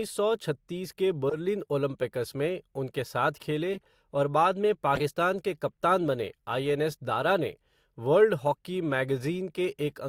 सौ छत्तीस के बर्लिन ओलंपिकस में, उनके साथ खेले, और बाद में पाकिस्तान के कप्तान बने आईएनएस दारा ने, वर्ल्ड हॉकी मैगज़ीन के एक